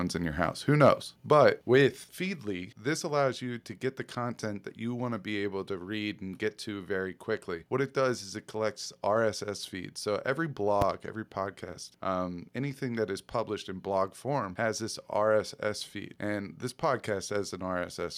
in your house. Who knows? But with Feedly, this allows you to get the content that you want to be able to read and get to very quickly. What it does is it collects RSS feeds. So every blog, every podcast, um, anything that is published in blog form has this RSS feed. And this podcast has an RSS